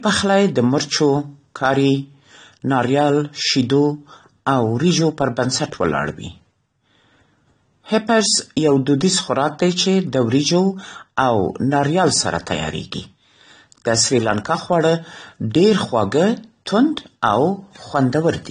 پخلی د مرچو، کاری، ناریال شیدو او وريجو پر بنسټ ولاړ دی. «هپرز» یو دودیز خوراک دی، چې د وريجو او ناریال سره تیارېږي. د سریلانکا خواړه ډېر خواږه، تند او خوندور